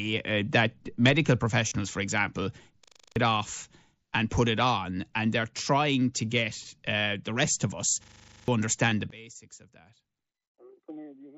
uh, that medical professionals, for example, it off and put it on, and they're trying to get uh, the rest of us understand the basics of that. I uh, mean,